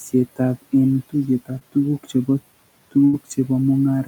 Poisyetap eng' tuiyetap tuguuk che po tuguuk che po mung'aaret